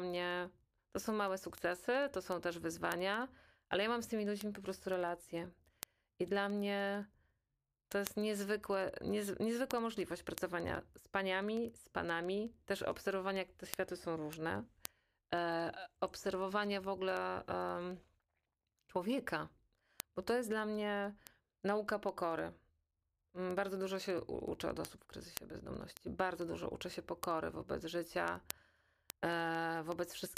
mnie, to są małe sukcesy, to są też wyzwania, ale ja mam z tymi ludźmi po prostu relacje. I dla mnie to jest niezwykłe, niez, niezwykła możliwość pracowania z paniami, z panami, też obserwowania, jak te światy są różne, e, obserwowania w ogóle e, człowieka, bo to jest dla mnie nauka pokory. Mm, bardzo dużo się uczę od osób w kryzysie bezdomności. Bardzo dużo uczę się pokory wobec życia, e, wobec